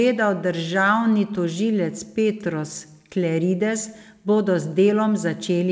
državni tožilec Petros Klerides, bodo z delom začeli